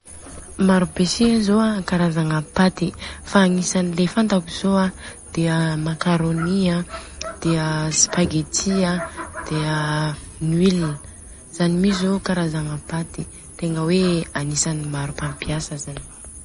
Maro be si zô an ankarazagna paty, fa agnisany le fantako zô an, de a makarôny an, de a spaghetti an, de a noilina. Zany mi zô a karazagna paty tegna hoe anisany maro mampiasa zany.